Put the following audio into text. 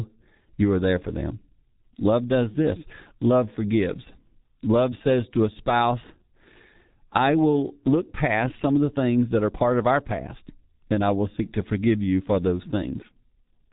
you are there for them. Love does this love forgives. Love says to a spouse, I will look past some of the things that are part of our past, and I will seek to forgive you for those things.